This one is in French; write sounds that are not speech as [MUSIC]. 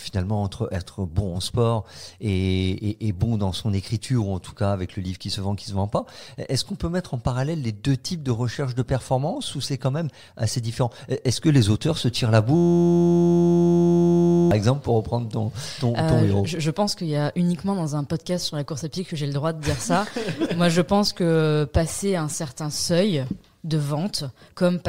finalement entre être bon en sport et, bon dans son écriture ou en tout cas avec le livre qui se vend qui se vend pas est-ce qu'on peut mettre en parallèle les deux types de recherche de performance ou c'est quand même assez différent e-, est-ce que les auteurs se tirent la bourre exemple pour reprendre ton, ton, euh, héros je, je, pense qu'il y a uniquement dans un podcast sur la course à pied que j'ai le droit de dire ça [LAUGHS] moi je pense que passer un certain seuil de vente, comme